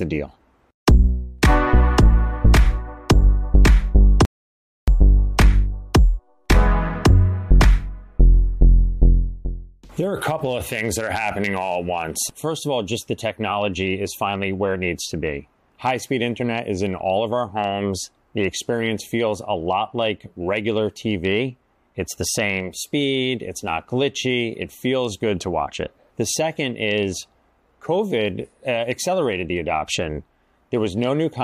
the deal. There are a couple of things that are happening all at once. First of all, just the technology is finally where it needs to be. High speed internet is in all of our homes. The experience feels a lot like regular TV. It's the same speed, it's not glitchy, it feels good to watch it. The second is COVID uh, accelerated the adoption. There was no new